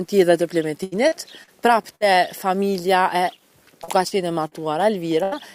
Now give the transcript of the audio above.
tjë dhe të plemetinit, prap të familja e ku ka qenë e martuar Elvira,